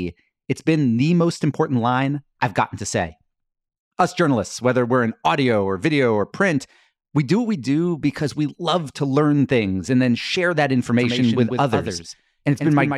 it's been the most important line I've gotten to say. Us journalists, whether we're in audio or video or print, we do what we do because we love to learn things and then share that information with others. And it's been my